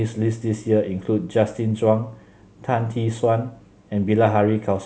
list this year include Justin Zhuang Tan Tee Suan and Bilahari